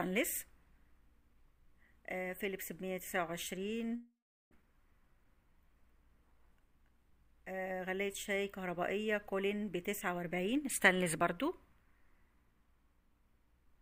ستانلس آه، فيليبس بمية تسعة وعشرين آه، غلاية شاي كهربائية كولين بتسعة وأربعين ستانلس برضو